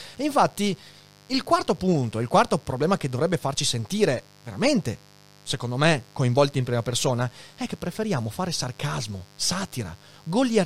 E infatti il quarto punto, il quarto problema che dovrebbe farci sentire veramente, secondo me, coinvolti in prima persona, è che preferiamo fare sarcasmo, satira,